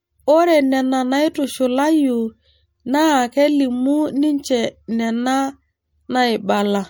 Ore Nena naitushulayu naakelimu ninche Nena naaibala.